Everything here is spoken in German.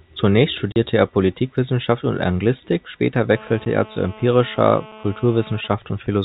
Zunächst studierte er Politikwissenschaft und Anglistik, später wechselte er zu Empirischer Kulturwissenschaft und